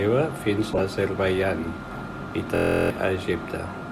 arriba fins a Azerbaidjan i a Egipte.